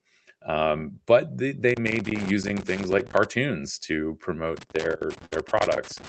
Um, but they, they, may be using things like cartoons to promote their their products.